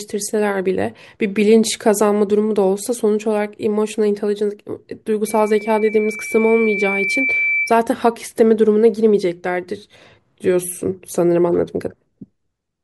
geliştirseler bile bir bilinç kazanma durumu da olsa sonuç olarak emotional intelligence, duygusal zeka dediğimiz kısım olmayacağı için zaten hak isteme durumuna girmeyeceklerdir diyorsun sanırım anladığım kadarıyla.